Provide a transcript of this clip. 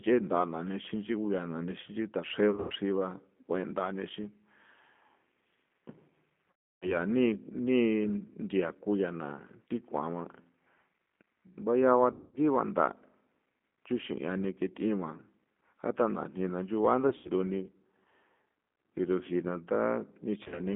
kuthanchentha ko yaa ne ndachrje ba ncrii ba yaa ni nthia ko ya bayaa ba dinguii ba ntha nchixia ba ke thiban jatha nganji yua ntha xiruni rujina tha nichjan na